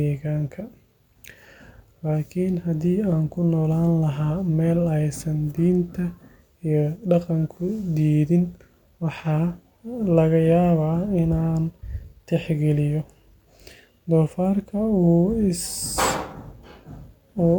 deganka, lakin hadii an kunolan laha meel ee san dinta iyo daqanka kudidhin waxaa laga yawa in an tixgaliyo, donfarka wuxuu